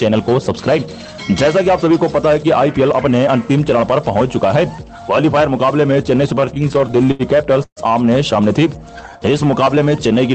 channel को subscribe जैसा कि आप सभी को पता है कि आईपीएल अपने अंतिम चरण पर पहुंच चुका है क्वालिफायर मुकाबले में चेन्नई सुपर किंग्स और दिल्ली कैपिटल्स आमने सामने थी इस मुकाबले में चेन्नई की